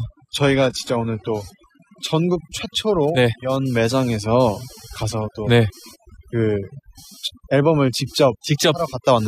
저희가 진짜 오늘 또 전국 최초로 네. 연 매장에서 가서 또그 네. 그 앨범을 직접 직접 하러 갔다